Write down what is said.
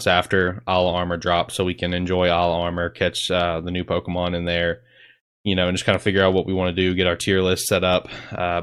after All Armor drops, so we can enjoy All Armor, catch uh, the new Pokemon in there, you know, and just kind of figure out what we want to do, get our tier list set up. Uh,